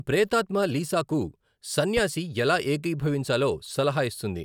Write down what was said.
ప్రేతాత్మ లీసాకు సన్యాసి ఎలా ఏకీభవించాలో సలహా ఇస్తుంది.